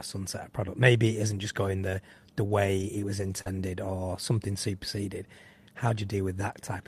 sunset a product. Maybe it isn't just going the the way it was intended or something superseded. How do you deal with that type